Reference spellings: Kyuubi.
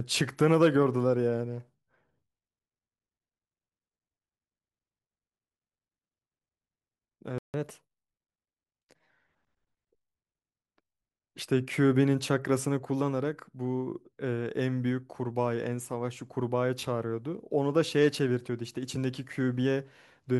çıktığını da gördüler yani. Evet. İşte QB'nin çakrasını kullanarak bu e, en büyük kurbağayı, en savaşçı kurbağayı çağırıyordu. Onu da şeye çevirtiyordu işte içindeki QB'ye